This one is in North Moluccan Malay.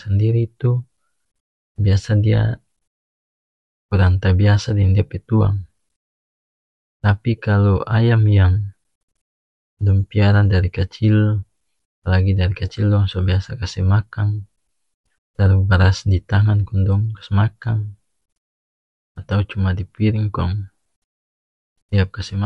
sandiri tu biasa dia kurang ta biasa deng dia pe tuang tapi kalu ayam yang dong piara dari kacil apalagi dari kacil dong so biasa kase makang taru baras ditangan kong dong kas makang atau cuma dipiring kong tiap kase